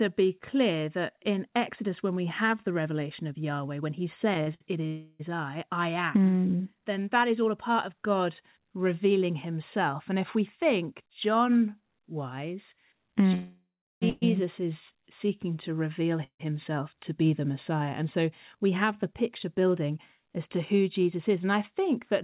to be clear that in Exodus, when we have the revelation of Yahweh, when he says, It is I, I am, mm. then that is all a part of God revealing himself. And if we think John wise, Mm. Jesus is seeking to reveal himself to be the Messiah. And so we have the picture building as to who Jesus is. And I think that